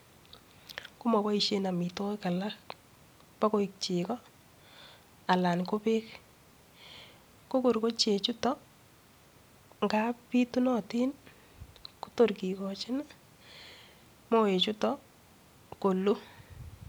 ko maboishe amitwagik alak bo koek cheko alan ko beek.ko kor ko chee chutok, ngap pitunotin kotor kekochin, moechuton,